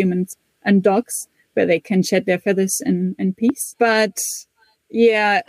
humans and dogs where they can shed their feathers in, in peace. But yeah,